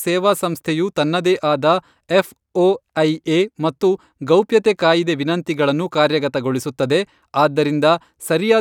ಸೇವಾಸಂಸ್ಥೆಯು ತನ್ನದೇ ಆದ ಎಫ್ಓಐಎ ಮತ್ತು ಗೌಪ್ಯತೆ ಕಾಯಿದೆ ವಿನಂತಿಗಳನ್ನು ಕಾರ್ಯಗತಗೊಳಿಸುತ್ತದೆ, ಆದ್ದರಿಂದ ಸರಿಯಾದ